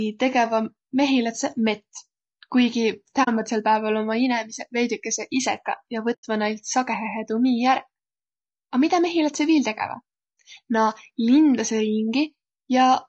tegeväq mehilädse mett. Kuiki täämbädsel pääväl ommaq inemiseq veidükese isekaq ja võtvaq näilt sagõhõhe tuu mii ärq. A midä mehilädseq viil tegeväq? Nä lindasõq ringi ja